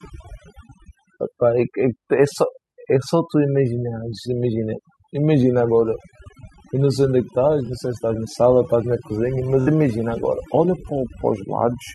Epá, é, que- é, que é só, é só tu imaginares. Imagina. Imagina agora. Eu não sei onde é que estás, não sei se estás na sala, estás na cozinha, mas imagina agora, olha para, o- para os lados